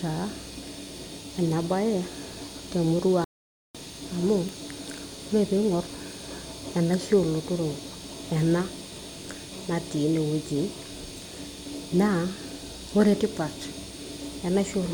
taa ena bae temurua amu ore piing'or enaisho oo lotorok ena natii ene wueji naa kore tipitat, enisho o